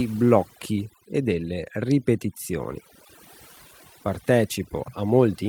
blocchi e delle ripetizioni. Partecipo a molti